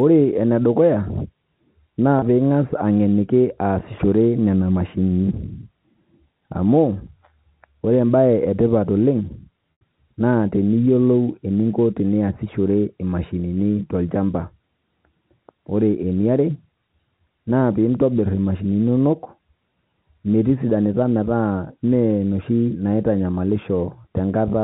Ore ene dukuya naa piing'as ang'eniki aasishore nena mashini amu ore embaye etipat oleng' naa teniyiolou eninko teniasishore imashinini tolchamba, ore eniare naa tenintobirr imashinini inonok metisidanita metaa mee inoshi naitanyamalisho tenkata